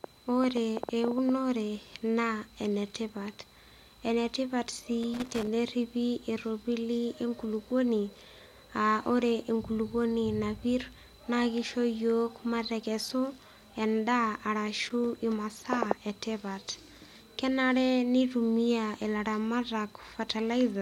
Ore eunore naa enetipat. Enetipat sii teneripi eropili enkulupuoni aa ore enkulupuoni napir naa kisho yiok matekesu endaa ashu imasaa etipat. Kenare nitumia ilaramatak fertilizers